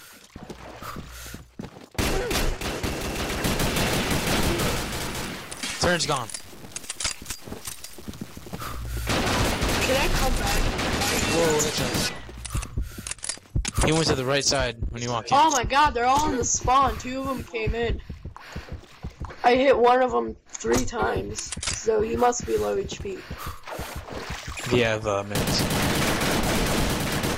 Turn's gone. Can I come back? Whoa, He went to the right side when he walked in. Oh my god, they're all in the spawn. Two of them came in. I hit one of them three times, so he must be low HP. Nice